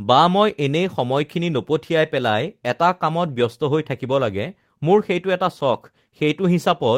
বা মই এনেই সময়খিনি নপঠিয়াই পেলাই এটা কামত ব্য়স্ত হৈ থাকিব লাগে মোৰ সেইটো এটা চখ সেইটো হিচাবত